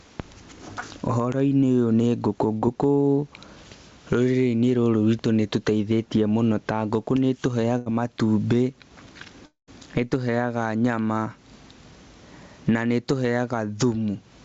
Ũhoro-inĩ ũyũ nĩ ngũkũ. Ngũkũ rũrĩrĩ-inĩ rũrũ rwitũ nĩ ĩtũteithĩtie mũno. Ta ngũkũ nĩ ĩtũheaga matumbĩ, nĩ ĩtũheaga nyama na nĩ ĩtũheaga thumu